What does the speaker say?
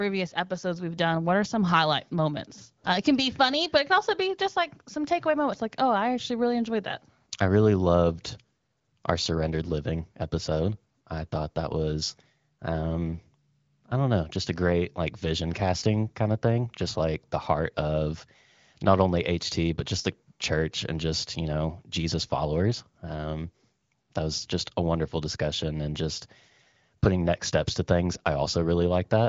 previous episodes we've done, what are some highlight moments? Uh, it can be funny, but it can also be just like some takeaway moments like, oh, I actually really enjoyed that. I really loved our surrendered living episode. I thought that was, um, I don't know, just a great like vision casting kind of thing. Just like the heart of not only HT, but just the church and just, you know, Jesus followers. Um, that was just a wonderful discussion and just, putting next steps to things. I also really like that.